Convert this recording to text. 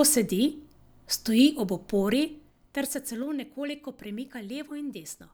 sedi, stoji ob opori ter se celo nekoliko premika levo in desno.